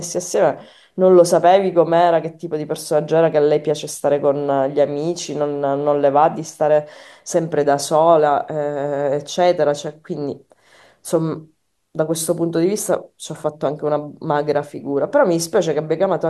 messi assieme non lo sapevi com'era, che tipo di personaggio era, che a lei piace stare con eh, gli amici, non, non le va di stare sempre da sola, eh, eccetera. Cioè, quindi, insomma, da questo punto di vista ci ho fatto anche una magra figura. Però mi dispiace che abbia chiamato